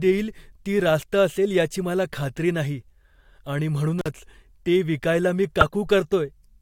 देईल ती रास्त असेल याची मला खात्री नाही आणि म्हणूनच ते विकायला मी का कू करतोय.